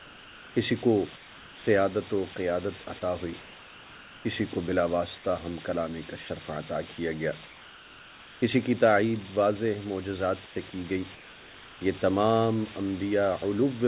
کسی کو سیادت و قیادت عطا ہوئی کسی کو بلا واسطہ ہم کلامی کا شرف عطا کیا گیا کسی کی تائید واضح معجزات سے کی گئی یہ تمام انبیاء علو